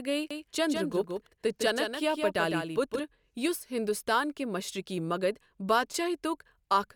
گٔیۍ چنٛدرٛگُپت تہٕ چَانکیہ پَٹالی پُتر ، یُس ہِنٛدُستان کہِ مشرِقی مَگَدھ بادشٲہِیتٗك اکھ